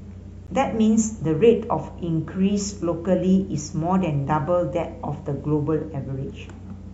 that means the rate of increase locally is more than double that of the global average